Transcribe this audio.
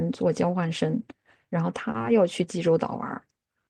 做交换生，然后他要去济州岛玩儿，